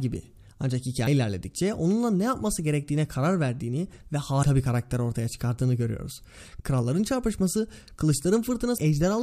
gibi ancak hikaye ilerledikçe onunla ne yapması gerektiğine karar verdiğini ve harika bir karakter ortaya çıkarttığını görüyoruz. Kralların çarpışması, kılıçların fırtınası ejderhaların